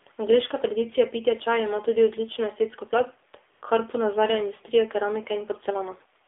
Angleška tradicija pitja čaja ima tudi odlično estetsko plat, kar ponazarja industrija keramike in porcelana.